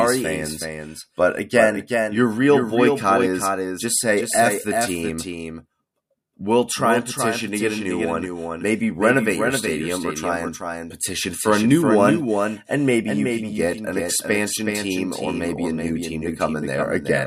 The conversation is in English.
Sorry, A's fans. But again, your real boycott is just say F the team. We'll try and petition to get a new one. Maybe renovate your stadium or try and petition for a new one. And maybe you can get an expansion team or maybe a new team to come in there